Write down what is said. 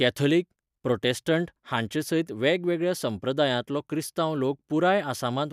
Catholic, Protestant हांचेसयत वेगवेगळ्या संप्रदायांतलो क्रिस्तांव लोक पुराय आसामांत